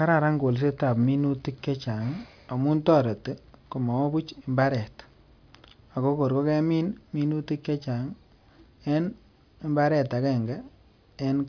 Kararan kolset tab minutik chechang amun toreti komowo buch imbaret ako kor kokemin minutik chechang en imbaret agenge en